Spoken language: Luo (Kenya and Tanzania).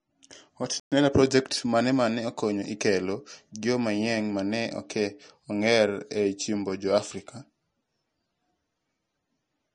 HORTINLEA project mane mane okonyo e kelo gio manyien mane ok ong'ere ei chiemb jo afrika